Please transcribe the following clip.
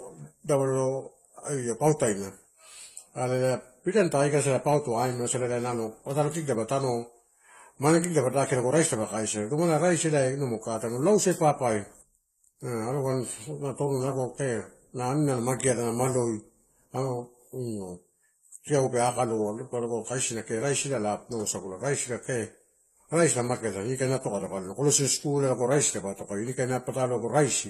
dubo io pautaina are pidani ta aikalasa ito aimalasada ela tatalo, kikidapa tano, mane kiki tada daki lago raisi dapa kaisia, raise ela ina magukatai lausa papai alogam nu toruna lago apu aninunu mageala na maloi io tiau pe akaloa. Raisi lala wasagu kee raisi na mageala ini kain atoka ba aloina closing school ai lago pa atokaia pa aloina. Closing school ai lago pa atokaia. Ini kain pataloai lago raisi.